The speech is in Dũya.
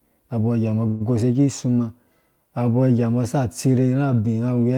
abo ngambo agoshe ki sumã abo ngambo saka tsirhe ra abĩ ngã wua